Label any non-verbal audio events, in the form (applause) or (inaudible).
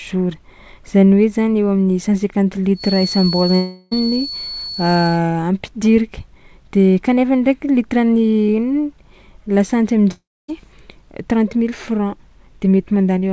jour zany hoe zany eo amin'ny cent cinquante litres isam-bôlagna zany ny (hesitation) ampidiriky de kanefany ndraiky litre-n'ny in- lasantsy amin-jay trente milles francs de mety mandany eo